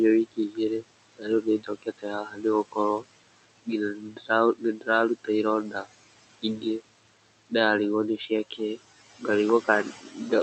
wiki igĩri, na rĩu nĩnjokete haha nĩ gũkorwo nginya nĩndĩraruta ironda ingĩ ndĩrarigwo nĩciakĩ, ngarigwo kana